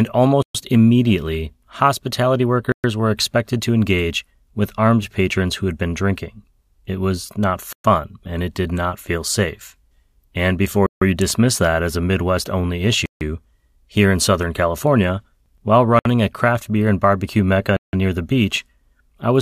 almost immediately hospitality workers were expected to engage with armed patrons who had been drinking. It was not fun, and it did not feel safe. And before you dismiss that as a Midwest only issue, here in Southern California, while running a craft beer and barbecue mecca near the beach, I was